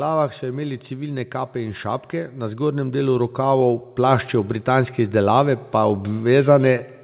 glavah so imeli civilne kape in šapke, na zgornjem delu rokavov plaščev britanske izdelave pa obvezane